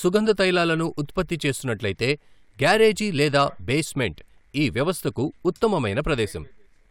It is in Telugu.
సుగంధ తైలాలను ఉత్పత్తి చేస్తున్నట్లయితే, గ్యారేజీ లేదా బేస్మెంట్ ఈ వ్యవస్థకు ఉత్తమమైన ప్రదేశం.